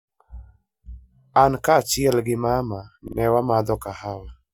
An kaachiel gi mama ne wamadhoga kahawa.